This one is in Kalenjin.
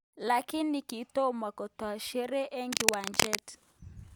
Lakini kitomo kotoi sheree eng kiwanjet